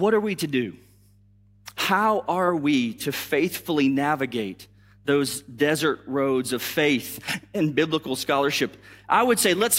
what are we to do? How are we to faithfully navigate those desert roads of faith and biblical scholarship? I would say let's